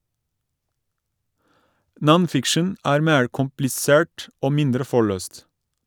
"Non-Fiction" er mer komplisert og mindre forløst.